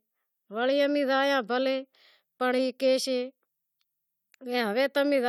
وڑی امیں زائوں پنڑ ای کہیشے کہ ہوے تمیں